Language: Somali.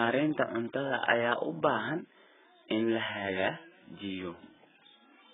maareynta cuntada ayaa u baahan in la hagaajiyo.